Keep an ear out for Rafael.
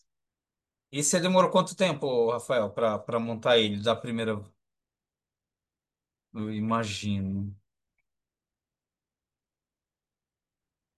e você demorou quanto tempo, Rafael, para para montar ele da primeira, eu imagino.